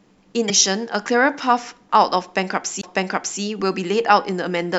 in addition a clearer path out of bankruptcy will be laid out in the amended